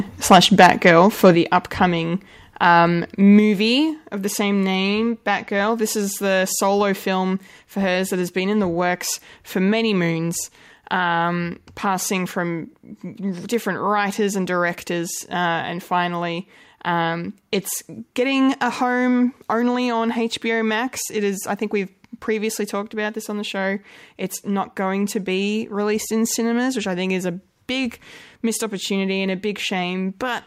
slash Batgirl for the upcoming um, movie of the same name, Batgirl. This is the solo film for hers that has been in the works for many moons, um, passing from different writers and directors, uh, and finally. Um, it's getting a home only on HBO Max. It is, I think we've previously talked about this on the show. It's not going to be released in cinemas, which I think is a big missed opportunity and a big shame. But